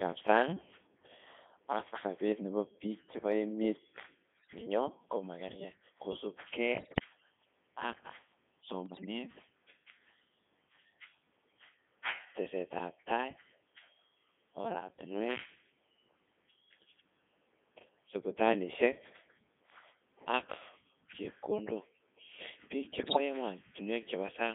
kab sang aK sobet nebo biik chebo emet nenyon komakergei kosubgei ak somanet tesetab tai oratinwek sibitalisiek ak chepkondok biik chebo emotinwek chebo sang